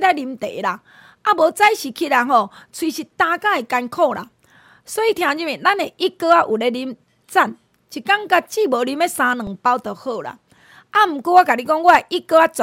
来啉茶啦，啊无再是起来吼，喙是打个艰苦啦，所以听入面，咱诶一个有咧啉赞。一工甲只无啉诶三两包就好啦，啊！毋过我甲你讲，我一个啊绝